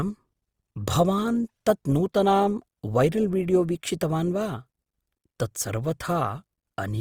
भवान् तत् नूतनां वैरल्वीडियो वीक्षितवान् वा? तत् सर्वथा